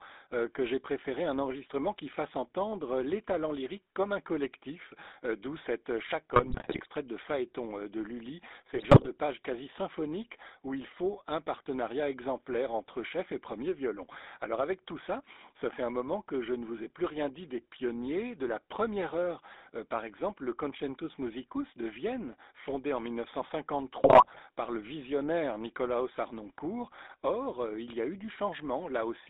euh, que j'ai préféré un enregistrement qui fasse entendre les talents lyriques comme un collectif, euh, d'où cette chaconne extraite de Phaéton euh, de Lully. C'est le genre de page quasi symphonique où il faut un partenariat exemplaire entre chef et premier violon. Alors avec tout ça, ça fait un moment que je ne vous ai plus rien dit des pionniers, de la première heure, par exemple le Concentus Musicus de Vienne, fondée en 1953 par le visionnaire Nicolaos Arnoncourt. Or, euh, il y a eu du changement, là aussi,